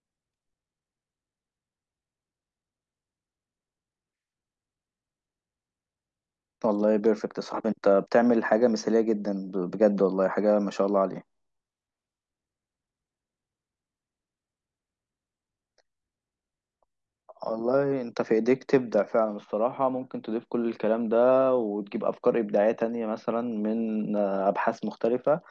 والله بيرفكت يا صاحبي انت بتعمل حاجة مثالية جدا ب- بجد والله حاجة ما شاء الله عليها والله انت في ايديك تبدع فعلا الصراحة ممكن تضيف كل الكلام ده وتجيب افكار ابداعية تانية مثلا من آه، ابحاث مختلفة